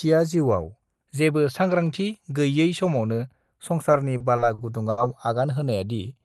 मिथिया जीउवाव जेबो सांग्रांथि गैयाय समावनो संसारनि बाला गुदुंआव आगान होनायादि